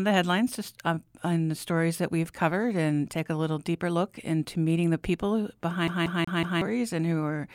the headlines just uh, on, on the stories that we've covered and take a little deeper look into meeting the people behind stories and who are